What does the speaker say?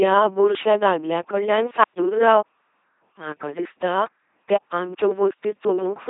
त्या बुरश्या दादल्यांकडल्यान सादूर राव. म्हाका दिसता ते आमच्यो वस्ती चोरूंक